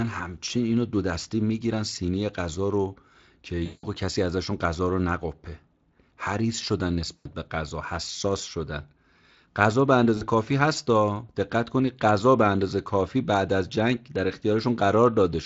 همچین اینو دو دستی میگیرن سینی غذا رو که یه موقع کسی ازشون غذا رو نقاپه حریص شدن نسبت به غذا حساس شدن غذا به اندازه کافی هست دا دقت کنی غذا به اندازه کافی بعد از جنگ در اختیارشون قرار داده